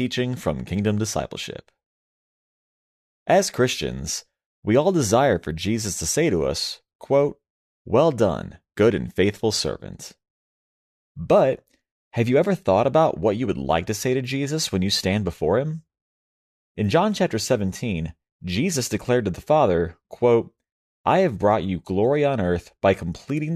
teaching from Kingdom Discipleship. As Christians, we all desire for Jesus to say to us, quote, Well done, good and faithful servant. But have you ever thought about what you would like to say to Jesus when you stand before him? In John chapter 17, Jesus declared to the Father, quote, I have brought you glory on earth by completing